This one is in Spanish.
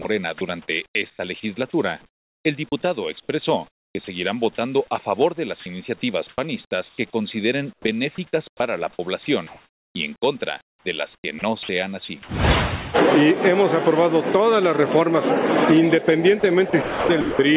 Morena durante esta legislatura, el diputado expresó que seguirán votando a favor de las iniciativas panistas que consideren benéficas para la población y en contra de las que no sean así y hemos aprobado todas las reformas, independientemente si son del PRI,